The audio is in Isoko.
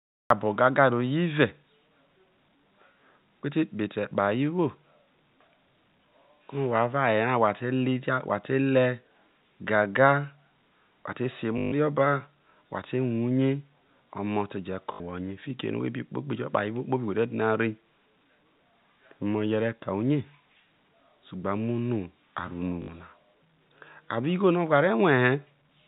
abo gaga roye̱ ivei whe te kpoho̱ etee kpoho aye wo ko̱ whe̱ avo aye ra wha tele ja wha te le gaga wha te sio emu o̱rio ba, wha te rue uye̱ o̱mo̱ te je ke̱ owhai uyeso fikiere whebi kpoho̱ ogbe jo kpo̱ aye wo kpobi where̱ dina rri o̱mo̱ ye̱ rekai uye te gbe amo̱ ono a rro unuwou na a wo igho no no o̱vo a re rue̱ he̱